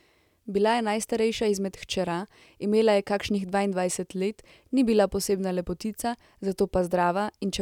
Bila je najstarejša izmed hčera, imela je kakšnih dvaindvajset let, ni bila posebna lepotica, zato pa zdrava, in